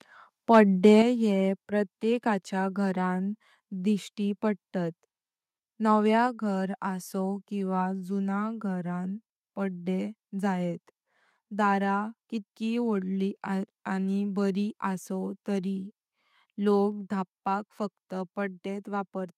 पाद्ये येह प्रत्येकाच्या घरान दृष्टि पडतले। नव्या घर असव किवा जुन घरान पाद्ये जायेत। दर कितकी वडली बरी असव तरी लोक धप्पक फक्त पाद्ये वापरतात।